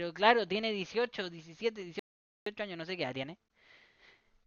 claro, tiene 18, 17, 18 años, no sé qué edad tiene.